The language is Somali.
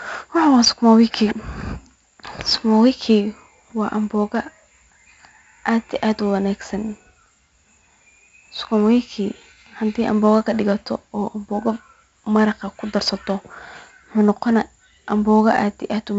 Waxan wa sukuma wiki wana mabiga aad iyo aad uwanagsan hadi aad amboga kadigato oo cuntada kuadarsato aad ayu